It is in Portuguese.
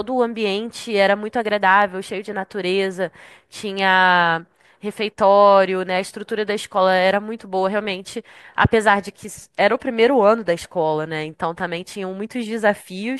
o ambiente era muito agradável, cheio de natureza, tinha refeitório, né? A estrutura da escola era muito boa, realmente, apesar de que s- era o primeiro ano da escola, né? Então também tinham muitos desafios.